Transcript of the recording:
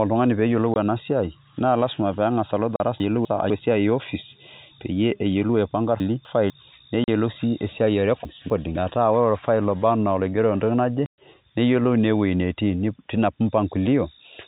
oltung'ani peeyolou ena siai naa lazima peng'asa alo darasa ayolou esiai e office peyie eyolou aipang'a irfaili, neyolou sii esia e recordings, metaa ore orfile olaba naa olaigero entoki naje neyolo naa ewueji natii tina mpangilio.